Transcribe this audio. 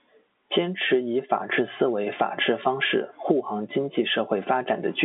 坚持以法治思维法治方式护航经济社会发展的具